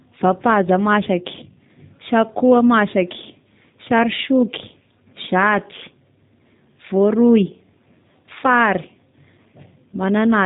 vapaza masaky, sakoa masaky, sarisoky, zaty, vôroy, fary, mananasy.